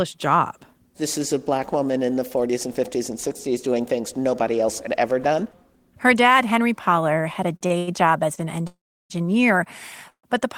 job. This is a black woman in the 40s and 50s and 60s doing things nobody else had ever done. Her dad, Henry Pollar, had a day job as an engineer, but the